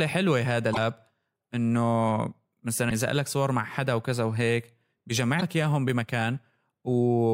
حلوه هذا الاب انه مثلا اذا قال لك صور مع حدا وكذا وهيك بجمع لك اياهم بمكان و